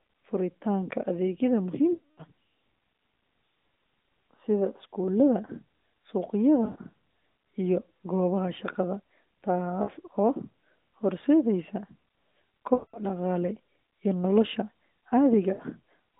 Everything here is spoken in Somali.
furitaanka adeegyada muhiimka ah sida iskuulada, suuqyada, iyo goobaha shaqada, taas oo horseedaysa dhaqaale iyo nolosha caadiga ah